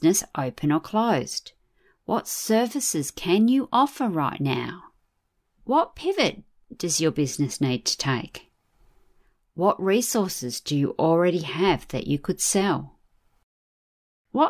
open or closed? What services can you offer right now? What pivot does your business need to take? What resources do you already have that you could sell? What